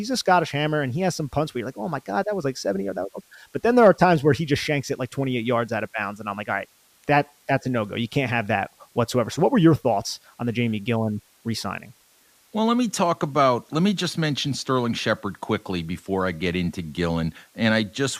he's a Scottish hammer and he has some punts where you're like, oh my God, that was like 70 or that was. But then there are times where he just shanks it like 28 yards out of bounds. And I'm like, all right, that that's a no go. You can't have that whatsoever. So, what were your thoughts on the Jamie Gillan re signing? Well, let me talk about, let me just mention Sterling Shepard quickly before I get into Gillan. And I just